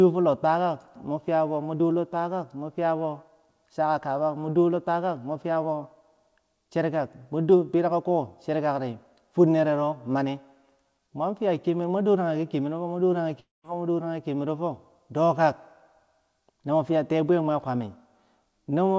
fwornero